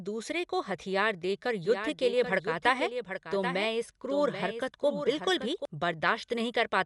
दूसरे को हथियार देकर युद्ध के लिए भड़काता है तो मैं इस क्रूर हरकत को बिलकुल भी बर्दाश्त नहीं कर